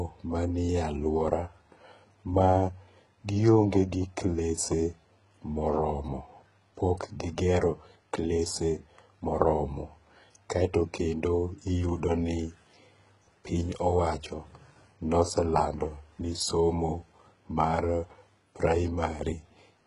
manie aluora ma gionge gi klese moromo, pok gigero klese moromo, kaeto kendo iyudoni piny owacho noselando ni somo mar primary